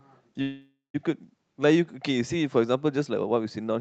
you could like you okay you see for example just like what we're sitting down